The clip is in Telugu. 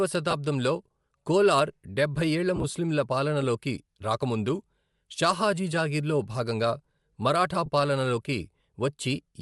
శతాబ్దంలో కోలార్ డెభ్బై ఏళ్ల ముస్లింల పాలనలోకి రాక ముందు షాహాజీ జాగీర్లో భాగంగా మరాఠా పాలనలోకి వచ్చి